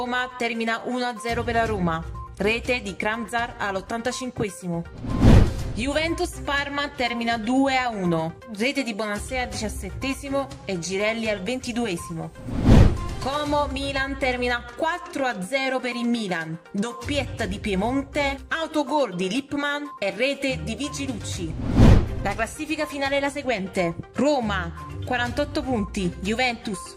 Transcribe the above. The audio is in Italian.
termina 1-0 per la Roma, rete di Kramzar all'85. Juventus Parma termina 2 a 1. Rete di Bonassea al diciassettesimo e Girelli al ventiduesimo. Como Milan termina 4 a 0 per il Milan, doppietta di Piemonte, autogol di Lipman e rete di Vigilucci. La classifica finale è la seguente: Roma 48 punti, Juventus